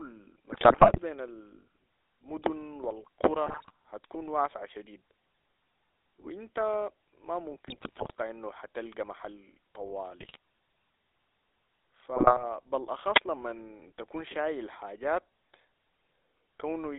المسافات بين ال- مدن و القرى حتكون و اسعة شديد و انت ما ممكن تتوقع انو حتلقى محل طوالي، ف- بالاخص لما تكون شايل حاجات كونو